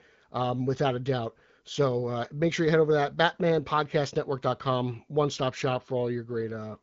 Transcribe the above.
um, without a doubt. So uh, make sure you head over to that batmanpodcastnetwork.com, one-stop shop for all your great uh,